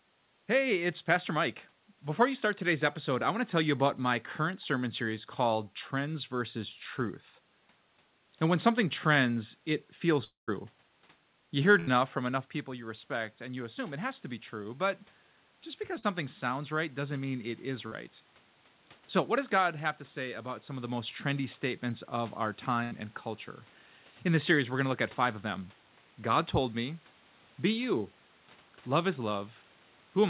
Hey, it's Pastor Mike. Before you start today's episode, I want to tell you about my current sermon series called Trends versus Truth. And when something trends, it feels true. You hear it enough from enough people you respect, and you assume it has to be true, but just because something sounds right doesn't mean it is right. So, what does God have to say about some of the most trendy statements of our time and culture? In this series, we're going to look at five of them God told me, Be you. Love is love who am